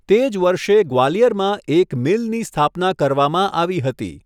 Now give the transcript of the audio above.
તે જ વર્ષે ગ્વાલિયરમાં એક મિલની સ્થાપના કરવામાં આવી હતી.